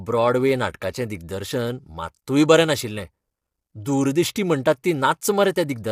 Broadway नाटकाचें दिग्दर्शन मात्तूय बरें नाशिल्लें. दूरदिश्टी म्हणटात ती नाच्च मरे त्या